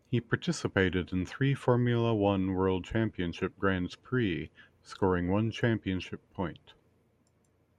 He participated in three Formula One World Championship Grands Prix, scoring one championship point.